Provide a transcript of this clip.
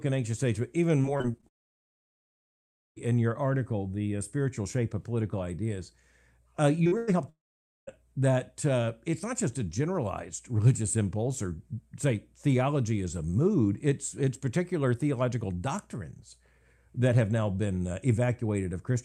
an anxious age, but even more in your article, the uh, spiritual shape of political ideas, you really help that it's not just a generalized religious impulse or say theology is a mood. It's it's particular theological doctrines that have now been uh, evacuated of Christian